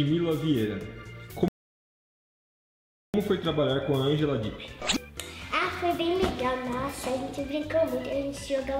Edmila Vieira. Como foi trabalhar com a Angela Deep? Ah, foi bem legal. Nossa, a gente brincou muito, a gente se jogava